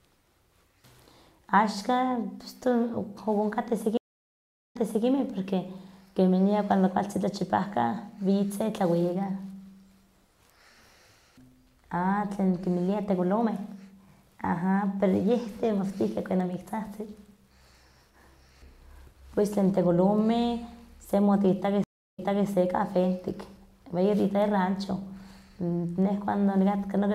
axkan pus ok onkateh sekinmeh porque kemanian cuando okachi tlachipahkan witzeh tlakuikah. Ah tlen kinmiliah tekolomeh, ah pero yeh temawtihkeh kenomih ik tzahtzih. Pues tlen tekolomeh semi otikitakeh se kahwentik, iwa yeh otikitakeh rancho, neh cuando onikatka